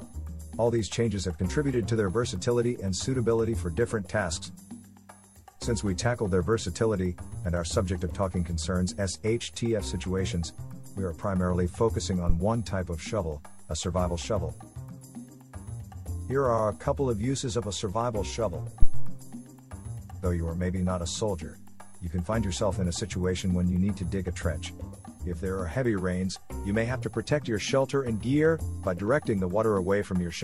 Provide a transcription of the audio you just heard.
All these changes have contributed to their versatility and suitability for different tasks. Since we tackled their versatility and our subject of talking concerns SHTF situations, we are primarily focusing on one type of shovel, a survival shovel. Here are a couple of uses of a survival shovel. Though you are maybe not a soldier, you can find yourself in a situation when you need to dig a trench, if there are heavy rains, you may have to protect your shelter and gear by directing the water away from your